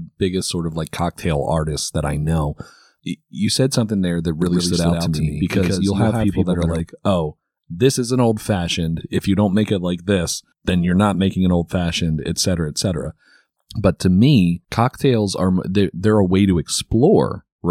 biggest sort of like cocktail artists that I know. You said something there that really stood out to me because you'll have people that are like, "Oh, this is an old fashioned. If you don't make it like this, then you're not making an old fashioned, et cetera, et cetera." But to me, cocktails are they're, they're a way to explore,